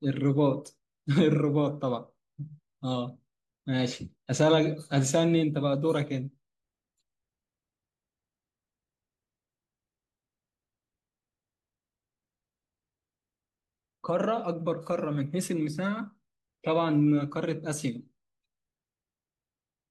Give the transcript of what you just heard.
الرباط الرباط طبعا اه ماشي اسألك هتسألني انت بقى دورك انت قارة اكبر قارة من حيث المساحة طبعا قارة اسيا